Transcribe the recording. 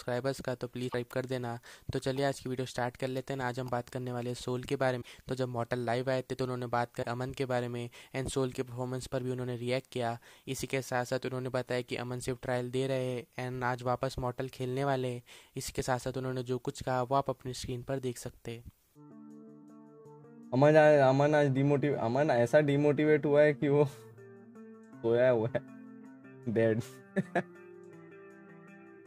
subscribers का तो please subscribe कर देना तो चलिए आज की वीडियो स्टार्ट कर लेते हैं आज हम बात करने वाले सोल के बारे तो जब मॉटल लाइव आए थे तो उन्होंने बात करी अमन के बारे में एंड सोल के परफॉर्मेंस पर भी उन्होंने रिएक्ट किया इसी के साथ साथ उन्होंने बताया कि अमन सिर्फ ट्रायल दे रहे हैं एंड आज वापस मॉटल खेलने वाले हैं इसी के साथ साथ उन्होंने जो कुछ कहा वो आप अपनी स्क्रीन पर देख सकते हैं अमन आज अमन आज डिमोटिव अमन ऐसा डिमोटिवेट हुआ है कि वो सोया हुआ है बेड